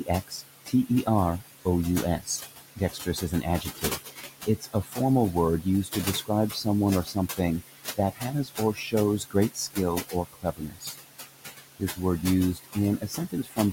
X T E R O U S. Dexterous is an adjective. It's a formal word used to describe someone or something that has or shows great skill or cleverness. Here's the word used in a sentence from